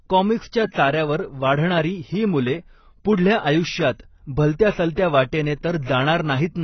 कॉमिक्सच्या चाऱ्यावर वाढणारी ही मुले पुढल्या आयुष्यात भलत्यासलत्या वाटेने तर जाणार नाहीत